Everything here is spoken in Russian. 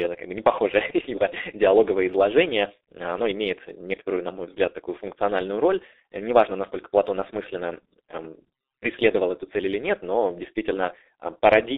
как бы не похожи, ибо диалоговое изложение, оно имеет некоторую, на мой взгляд, такую функциональную роль. Неважно, насколько Платон осмысленно эм, преследовал эту цель или нет, но действительно а, породить